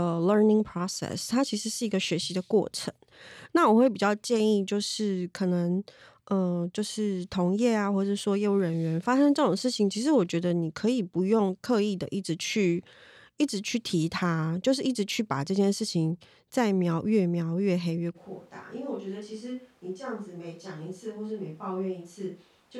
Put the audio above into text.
learning process，它其实是一个学习的过程。那我会比较建议，就是可能，嗯，就是同业啊，或者说业务人员发生这种事情，其实我觉得你可以不用刻意的一直去。一直去提他，就是一直去把这件事情再描，越描越黑，越扩大。因为我觉得，其实你这样子每讲一次，或是每抱怨一次，就